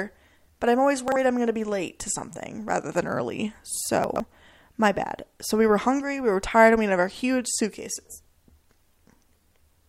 but I'm always worried I'm going to be late to something rather than early. So, my bad. So, we were hungry, we were tired, and we had our huge suitcases.